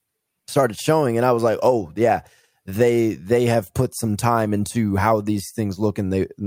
started showing and I was like, "Oh, yeah. They they have put some time into how these things look and, they, and